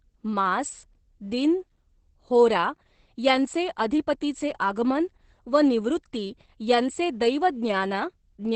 मास दिन होरा यांचे अधिपतीचे आगमन व निवृत्ती यांचे दैवज्ञाना